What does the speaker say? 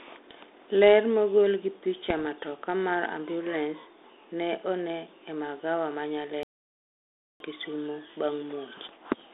ler mogol gi picha matoka mar ambulans ne one e magawa ma Nyalenda Kisumo, bang' muoch